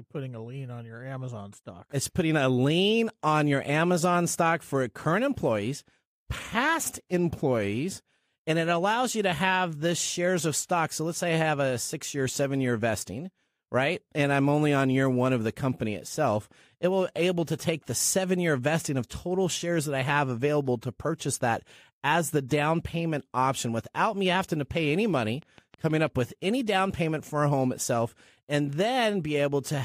putting a lien on your Amazon stock. It's putting a lien on your Amazon stock for current employees, past employees, and it allows you to have this shares of stock. So let's say I have a 6-year, 7-year vesting right? And I'm only on year one of the company itself. It will be able to take the seven year vesting of total shares that I have available to purchase that as the down payment option without me having to pay any money, coming up with any down payment for a home itself, and then be able to